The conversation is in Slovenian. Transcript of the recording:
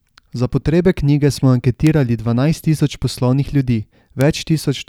Za potrebe knjige smo anketirali dvanajst tisoč poslovnih ljudi, več tisoč